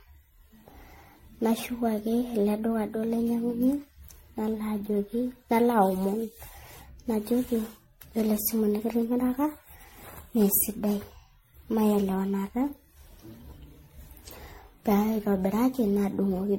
nashuk ake ele duka duo lainyiang'unyie, nalo ajoki nalo aomon najoki, yiolo esimu nikitimiraka meesidai, mayelewanata paitobiraki naadung'oki